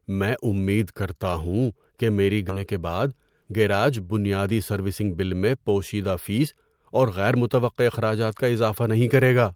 میں امید کرتا ہوں کہ میری ہونے کے بعد گیراج بنیادی سروسنگ بل میں پوشیدہ فیس اور غیر متوقع اخراجات کا اضافہ نہیں کرے گا۔